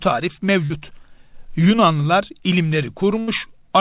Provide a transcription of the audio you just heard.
tarif mevcut. Yunanlılar ilimleri kurmuş, aradan